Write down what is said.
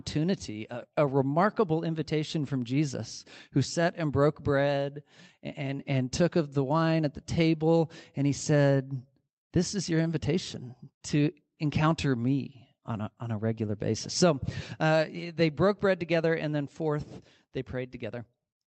opportunity, a, a, remarkable invitation from Jesus, who sat and broke bread and, and and took of the wine at the table, and he said, "This is your invitation to encounter me." On a, on a regular basis. So uh, they broke bread together, and then fourth, they prayed together.